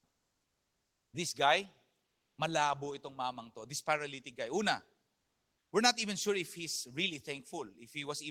this guy, malabo itong mamang to, this paralytic guy. Una, we're not even sure if he's really thankful, if he was